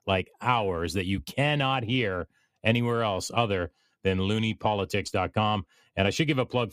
like ours that you cannot hear anywhere else other then loonypolitics.com. And I should give a plug